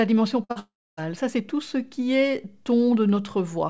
la dimension paraverbale. Ça, c'est tout ce qui est ton de notre voix.